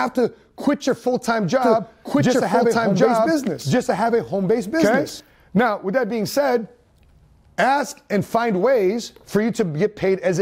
have to quit your full time job just to have a home based business. Okay? Now, with that being said, ask and find ways for you to get paid as a